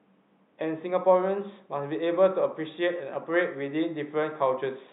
and Singaporeans must be able to appreciate and operate within different cultures